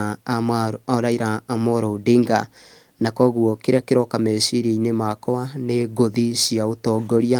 Amolo Odinga, na kũguo kĩrĩa kĩroka meciria-inĩ makwa, nĩ ngũthi cia ũtongoria